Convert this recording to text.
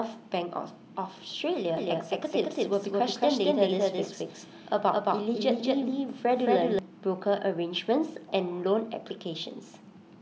bank of Australia executives will be questioned later this weeks about allegedly fraudulent broker arrangements and loan applications